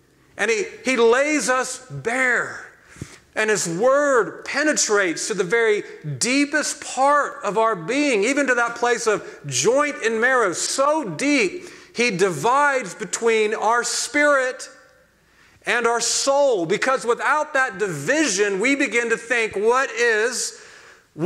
And He, he lays us bare. And His word penetrates to the very deepest part of our being, even to that place of joint and marrow, so deep He divides between our spirit and our soul. Because without that division, we begin to think, what is